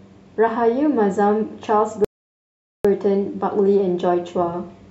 Rahayu Mahzam Charles Burton Buckley and Joi Chua